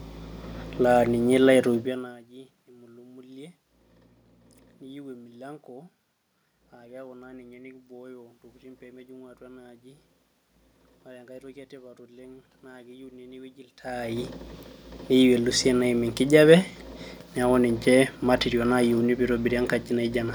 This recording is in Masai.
naa ninye ilo aitoipie enaaji aimulumulie niyieu emilanko aakeeku naa ninye naibooyo intokitin peemejing'u atua enaaji ore enkae toki etipat oleng naa keyieu naa enatoki iltai neyiu elusie naaim enkijiape neeku matirio naayieuni peitabiri enkaji naijio ena.